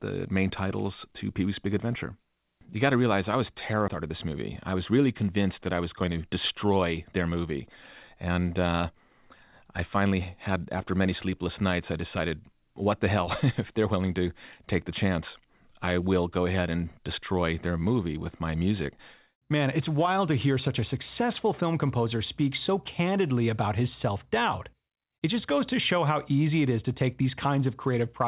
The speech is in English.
the main titles to Pee Wee's Big Adventure. You got to realize I was terrified started this movie. I was really convinced that I was going to destroy their movie. And uh, I finally had, after many sleepless nights, I decided, what the hell, if they're willing to take the chance. I will go ahead and destroy their movie with my music. Man, it's wild to hear such a successful film composer speak so candidly about his self doubt. It just goes to show how easy it is to take these kinds of creative